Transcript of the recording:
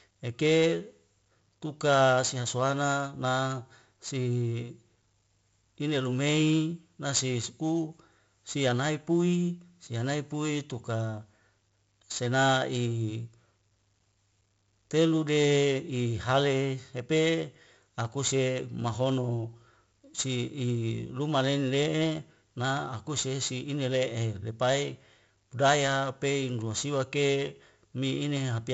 yake tuka seasuana na si ine lumei nasis kuk sia nai pui seanai pui ituka sena i telu gei e hale hepe akuse mahono si i luman lenle na akusi hes ina le lepai budaya peu nrua siwa ke mie ini e